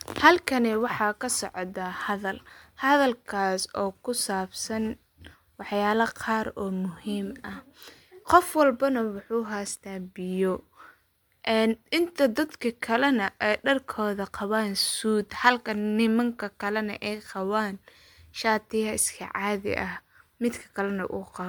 Halkani waxa kasocda hadal, hadalkasi oo ku sabsan wax yala qaar oo muhim ah. Qof walbana wuxu hesta biyo inta dadka kalena ay qawan dharkodha suud halka nimanka kalena ay qawan shatiya iska cadhi ah. Midka kalena u qawo